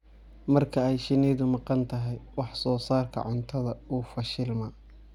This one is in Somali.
Marka ay shinnidu maqan tahay, wax-soo-saarka cuntadu wuu fashilmaa.